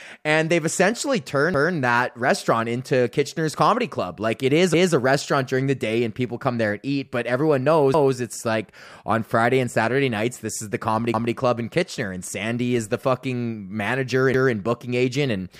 and they've essentially turned that restaurant into Kitchener's Comedy Club. Like it is a restaurant during the day and people come there and eat, but everyone knows it's like on Friday and Saturday nights. This is the comedy club in Kitchener, and Sandy is the fucking manager and booking agent and